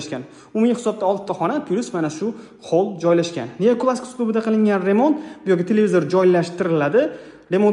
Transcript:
joylashgan umumiy hisobda oltita xona plyus mana shu hol joylashgan neoklassik uslubida qilingan remont bu yoqqa televizor joylashtiriladi